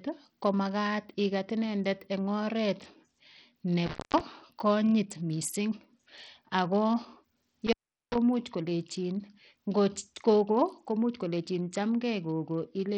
komakat ikat inendet eng' oret nebo konyit mising' ako komuuch kolechin ngo gogo komuch kolechin chamgei gogo